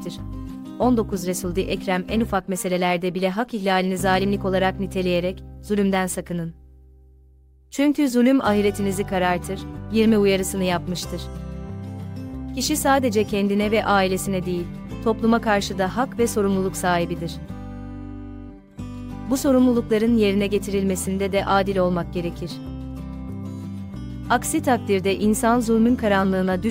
19 resul Resuldi Ekrem en ufak meselelerde bile hak ihlalini zalimlik olarak niteleyerek, zulümden sakının. Çünkü zulüm ahiretinizi karartır, 20 uyarısını yapmıştır. Kişi sadece kendine ve ailesine değil, topluma karşı da hak ve sorumluluk sahibidir bu sorumlulukların yerine getirilmesinde de adil olmak gerekir. Aksi takdirde insan zulmün karanlığına